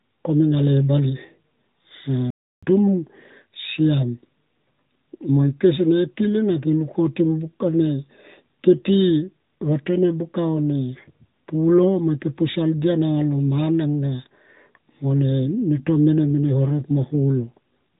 kom enga le bale ah. tomung siam mo ike sene kil ena ke lukotim buka ne ke ti vatene buka one pulo mo ke posal dian alo ne mana nga alo ne to mene ne horek mo holo.